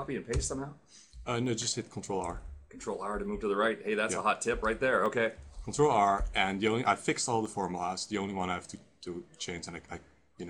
copy and paste somehow? Uh, no, just hit Control R. Control R to move to the right. Hey, that's a hot tip right there. Okay. Control R, and the only I fixed all the formulas. The only one I have to, to change, and I, I you